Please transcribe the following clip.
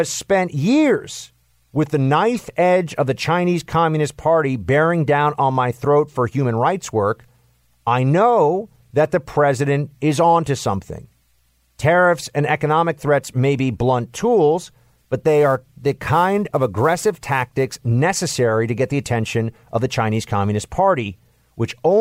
has spent years with the knife edge of the Chinese Communist Party bearing down on my throat for human rights work, I know that the president is onto something. Tariffs and economic threats may be blunt tools, but they are the kind of aggressive tactics necessary to get the attention of the Chinese Communist Party, which